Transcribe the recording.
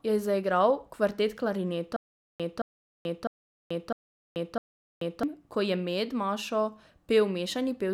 je zaigral Kvartet klarinetov ko je med mašo pel mešani